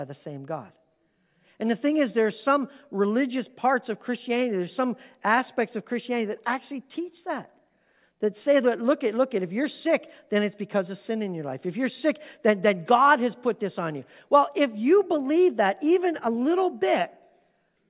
the same God. And the thing is, there's some religious parts of Christianity, there's some aspects of Christianity that actually teach that. That say that, look at, look at, if you're sick, then it's because of sin in your life. If you're sick, then, then God has put this on you. Well, if you believe that even a little bit,